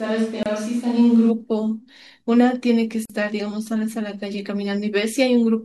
¿sabes? Peor si están en grupo. Una tiene que estar, digamos, sales a la calle caminando y ves si hay un grupo